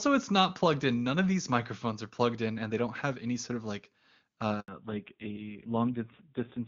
it's not plugged in. None of these microphones are plugged in, and they don't have any sort of like uh, like a long dis- distance